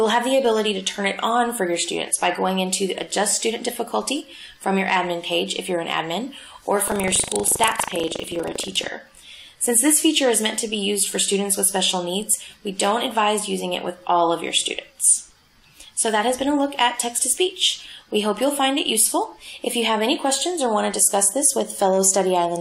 You'll have the ability to turn it on for your students by going into Adjust Student Difficulty from your admin page if you're an admin, or from your school stats page if you're a teacher. Since this feature is meant to be used for students with special needs, we don't advise using it with all of your students. So that has been a look at text-to-speech. We hope you'll find it useful. If you have any questions or want to discuss this with fellow Study Island